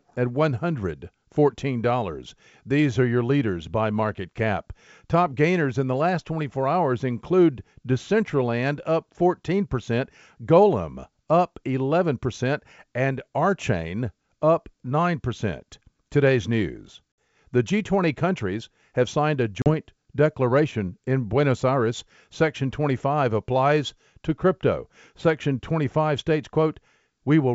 at one hundred fourteen dollars These are your leaders by market cap. Top gainers in the last 24 hours include Decentraland up 14%, Golem up 11%, and Archain up 9%. Today's news The G20 countries have signed a joint declaration in Buenos Aires. Section 25 applies to crypto. Section 25 states, quote, we will